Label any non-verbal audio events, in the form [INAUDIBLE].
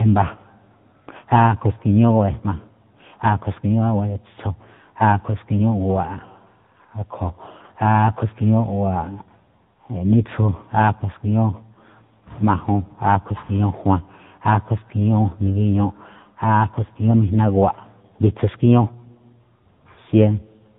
e̱mba̱, [NOISE] akho̱ ski̱ñú gu̱wa̱ꞌ e̱jma̱, akho̱ ski̱ñú gu̱wa̱ꞌ e̱tso̱, akho̱ ski̱ñú gu̱wa̱ꞌ [NOISE] e̱kho̱, akho̱ ski̱ñú gu̱wa̱ꞌ nítsu, akho̱ ski̱ñú [NOISE] majuun, akho̱ ski̱ñú juaan, akho̱ ski̱ñú migiñuu, akho̱ ski̱ñú mijna gu̱wa̱ꞌ, witsu skíñú, sien.